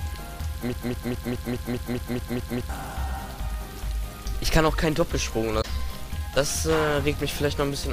mich Ich kann auch keinen Doppelsprung oder das äh, regt mich vielleicht noch ein bisschen